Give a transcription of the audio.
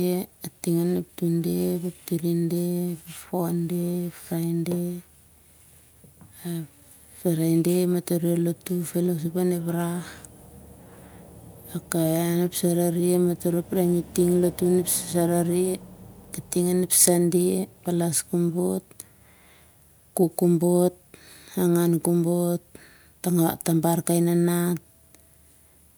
kating on ep tunde ap ep trinde ep fonde fride. fride matoh re lotu on ep rah, ep sarare matoh re pray miting kating on ep sunde palas kobot kuk kobot angan kobot tabar kai nanat